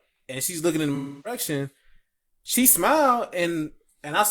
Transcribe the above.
and she's looking in direction. She smiled, and and I